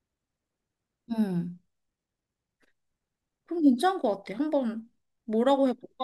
음. 그럼 괜찮은 것 같아. 한번 뭐라고 해볼까?